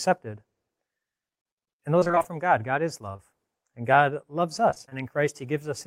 accepted. And those are all from God. God is love. And God loves us. And in Christ, He gives us